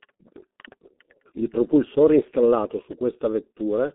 Il propulsore installato su questa vettura